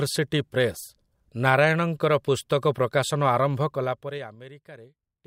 university press ନାରାୟଣଙ୍କର ପୁସ୍ତକ ପ୍ରକାଶନ ଆରମ୍ଭ କଲାପରେ ଆମେରିକାରେ,